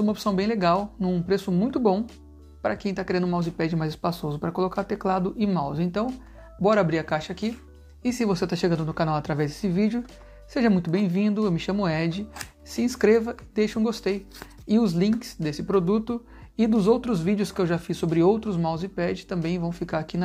uma opção bem legal, num preço muito bom, para quem está querendo um mousepad mais espaçoso para colocar teclado e mouse. Então, bora abrir a caixa aqui. E se você está chegando no canal através desse vídeo, seja muito bem-vindo, eu me chamo Ed, se inscreva e deixe um gostei. E os links desse produto e dos outros vídeos que eu já fiz sobre outros mousepad também vão ficar aqui na